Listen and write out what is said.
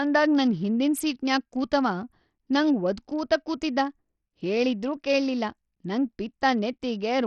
ವಿಮಾನ್ದಾಗ್ ನನ್‌ ಹಿಂದಿನ್‌ ಸೀಟ್ನ್ಯಾಗ್ ಕೂತವಾ ನಂಗ್ ವದ್ಕೂತ ಕೂತಿದ್ದಾ ಹೇಳಿದ್ರೂ ಕೇಳ್ಲಿಲ್ಲಾ ನಂಗ್ ಪಿತ್ತ್‌ ನೆತ್ತಿಗೇರ್